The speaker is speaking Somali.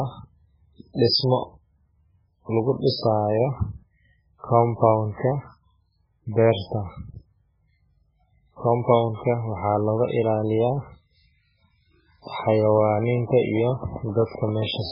dhismo ,lagu dhisaayo compound ka beerta ,compound waxaa looga ilaaliyaa xayawaniinta iyo dadka meesha